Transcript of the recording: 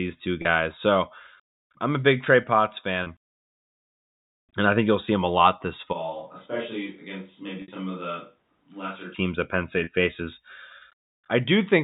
these two guys. So I'm a big Trey Potts fan. And I think you'll see him a lot this fall, especially against maybe some of the lesser teams that Penn State faces I do think